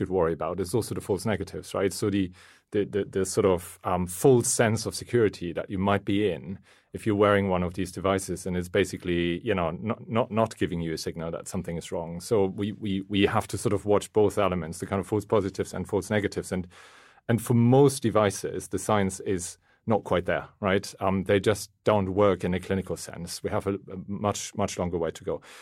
worry about. It's also the false negatives, right? So the the, the, the sort of um, false sense of security that you might be in if you're wearing one of these devices and it's basically you know not not, not giving you a signal that something is wrong. So we, we we have to sort of watch both elements, the kind of false positives and false negatives, and and for most devices, the science is not quite there, right? Um, they just don't work in a clinical sense. We have a, a, much, much longer way to go.